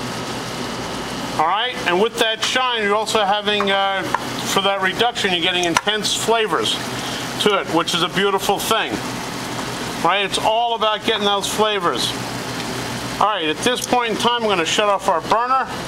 All right, and with that shine, you're also having uh, for that reduction, you're getting intense flavors to it, which is a beautiful thing. Right? It's all about getting those flavors. All right, at this point in time, we're gonna shut off our burner.